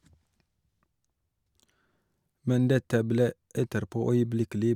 Men dette ble etterpå øyeblikkelig